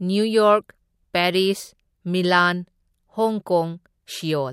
New York, Paris, Milan, Hong Kong, Seoul.